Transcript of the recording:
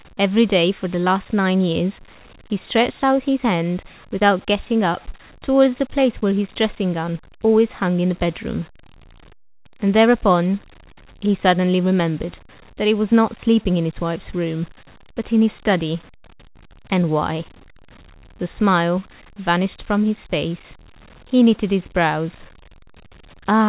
every day for the last nine years, he stretched out his hand without getting up towards the place where his dressing gown always hung in the bedroom. And thereupon he suddenly remembered that he was not sleeping in his wife's room, but in his study. And why? The smile vanished from his face, he knitted his brows.